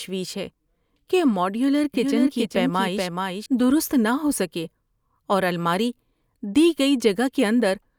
تشویش ہے کہ ماڈیولر کچن کی پیمائش درست نہ ہو سکے، اور الماری دی گئی جگہ کے اندر